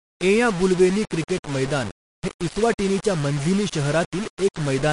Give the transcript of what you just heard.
एञाबुलवेनी cricket मैदान हे इस्वाटिनीच्या मंझीनी शहरातील एक मैदान